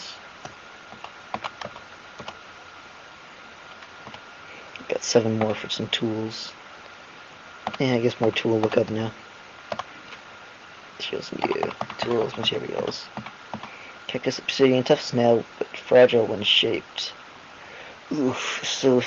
Got seven more for some tools. Yeah, I guess more tool Look up now. Shields you. Tools, materials. Cactus obsidian tough snail, but fragile when shaped. Oof, so if